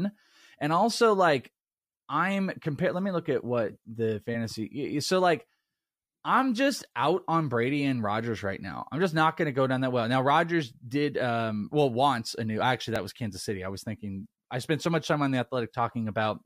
And also like I'm compared let me look at what the fantasy so like I'm just out on Brady and Rodgers right now. I'm just not going to go down that well. Now Rodgers did um well wants a new actually that was Kansas City. I was thinking I spent so much time on the athletic talking about